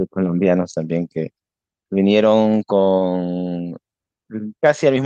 de colombianos también que Vinieron con casi al mismo